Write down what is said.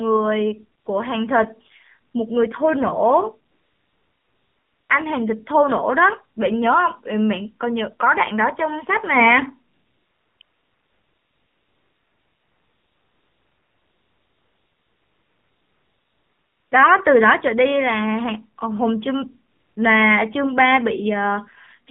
người của hàng thịt một người thô nổ anh hàng thịt thô nổ đó bạn nhớ không bạn bạn còn nhớ có đoạn đó trong sách mà đó từ đó trở đi là Hà- ờ, Hùng Trương là chương ba bị uh,